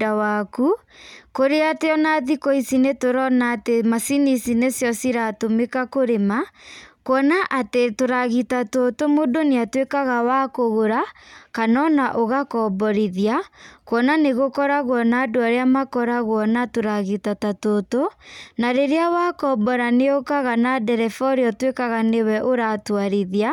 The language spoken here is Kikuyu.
waku, kũrĩa atĩ ona thikũ ici nĩtũrona atĩ macini ici nĩcio ciratũmĩka kũrĩma, kwona atĩ tũragita tũtũ mũndũ nĩ atũĩkaga wa kũgũra kana ona ũgakomborithia kwona nĩ gũkoragwa na andũ arĩa makoragwa na tũragita ta tũtũ, na rĩrĩa wakombora nĩyũkaga na ndereba ũrĩa ũtuĩkaga nĩwe ũratwarithia